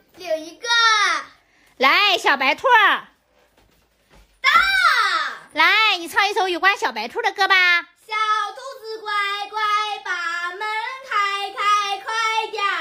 领一个。来，小白兔到。来，你唱一首有关小白兔的歌吧。